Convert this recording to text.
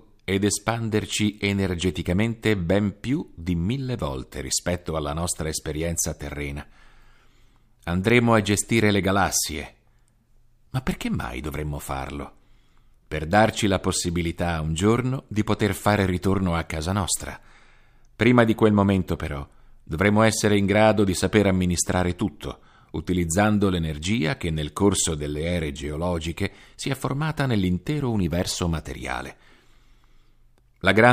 ed espanderci energeticamente ben più di mille volte rispetto alla nostra esperienza terrena. Andremo a gestire le galassie. Ma perché mai dovremmo farlo? Per darci la possibilità un giorno di poter fare ritorno a casa nostra. Prima di quel momento però dovremo essere in grado di saper amministrare tutto, utilizzando l'energia che nel corso delle ere geologiche si è formata nell'intero universo materiale la grande